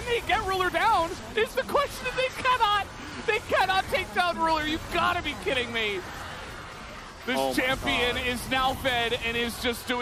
they get Ruler down? Is the question. They cannot. They cannot take down Ruler. You've got to be kidding me. This oh champion is now fed and is just doing